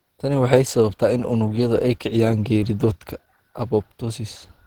Tani waxay sababtaa in unugyadu ay kiciyaan geeridooda (apoptosis).